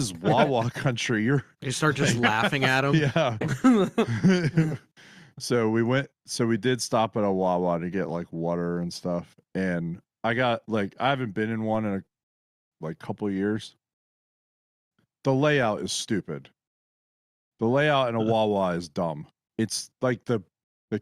is Wawa country. You're you start just laughing at him. Yeah. So we went, so we did stop at a Wawa to get like water and stuff. And I got like, I haven't been in one in a like couple years. The layout is stupid. The layout in a uh-huh. Wawa is dumb. It's like the the